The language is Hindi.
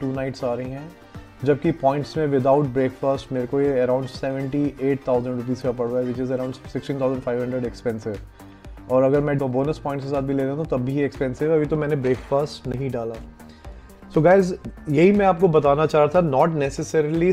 टू नाइट्स आ रही हैं जबकि पॉइंट्स में विदाउट ब्रेकफास्ट मेरे को ये around seventy eight thousand rupees का पड़ रहा है which is around sixteen thousand five hundred expensive और अगर मैं दो बोनस पॉइंट्स के साथ भी ले रहा हूँ तो तब भी एक्सपेंसिव अभी तो मैंने ब्रेकफास्ट नहीं डाला सो so गाइज यही मैं आपको बताना चाह रहा था नॉट नेसेसरली